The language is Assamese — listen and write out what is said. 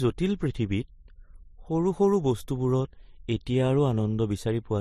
জটিল পৃথিৱীত সৰু সৰু বস্তুবোৰত এতিয়া আৰু আনন্দ বিচাৰি